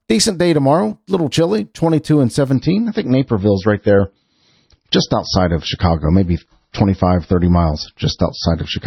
Decent day tomorrow. Little chilly, 22 and 17. I think Naperville's right there, just outside of Chicago, maybe 25, 30 miles just outside of